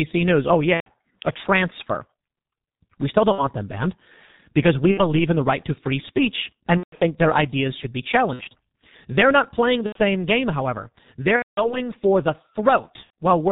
NBC News. Oh, yeah, a transfer. We still don't them banned because we believe in the right to free speech and we think their ideas should be challenged. They're not playing the same game, however. They're going for the throat while we're